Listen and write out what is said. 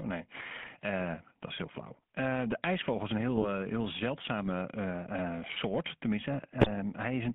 Nee, eh, dat is heel flauw. Eh, de ijsvogel is een heel, eh, heel zeldzame soort. Tenminste, ehm, hij is een